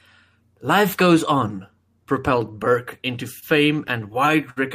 "Life Goes On" propelled Burke into fame and wide